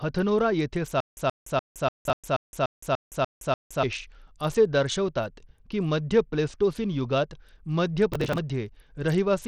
'हथनोरा' येथे अवशेष असे दर्शवतात की मध्य प्लेस्टोसीन युगात मध्य प्रदेशामध्ये रहिवासी